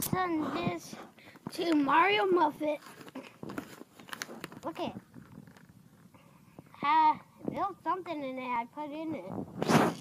send this to Mario Muffet. Look I uh, built something in it, I put in it.